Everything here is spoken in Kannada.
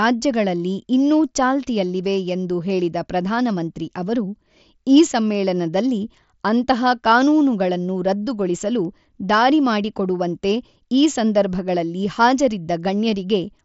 ರಾಜ್ಯಗಳಲ್ಲಿ ಇನ್ನೂ ಚಾಲ್ತಿಯಲ್ಲಿವೆ ಎಂದು ಹೇಳಿದ ಪ್ರಧಾನಮಂತ್ರಿ ಅವರು, ಈ ಸಮ್ಮೇಳನದಲ್ಲಿ ಅಂತಹ ಕಾನೂನುಗಳನ್ನು ರದ್ದುಗೊಳಿಸಲು ದಾರಿ ಮಾಡಿಕೊಡುವಂತೆ ಈ ಸಂದರ್ಭಗಳಲ್ಲಿ ಹಾಜರಿದ್ದ ಗಣ್ಯರಿಗೆ